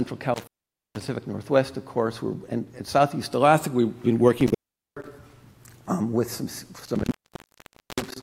Central California, Pacific Northwest, of course. We're and, in Southeast Alaska. We've been working um, with some